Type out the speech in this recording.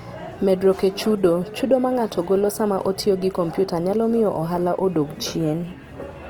Medruok e Chudo: Chudo ma ng'ato golo sama otiyo gi kompyuta nyalo miyo ohala odog chien.